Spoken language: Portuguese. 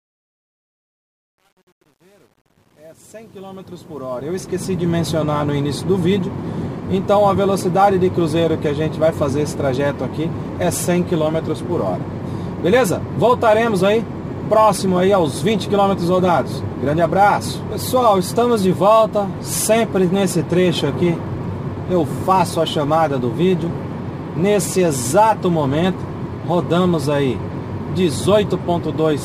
você, né? A velocidade de cruzeiro é 100 km por hora. Eu esqueci de mencionar no início do vídeo então a velocidade de cruzeiro que a gente vai fazer esse trajeto aqui é 100 km por hora. Beleza? Voltaremos aí próximo aí aos 20 km rodados. Grande abraço. Pessoal, estamos de volta. Sempre nesse trecho aqui eu faço a chamada do vídeo. Nesse exato momento rodamos aí 18.2